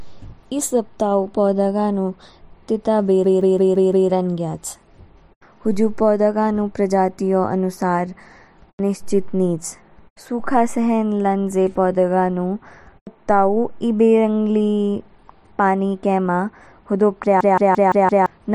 ई सप्ताह ऊ पौधागा नु तेता बेरंग रान ग्याच। हुजु पोधागा नु प्रजातियों अनुसार निश्चित नीच। सुखा सहन लान्ज़े पौधागा नु ताऊ ई बेरंग ली पानी केमा होदो पर्याप्त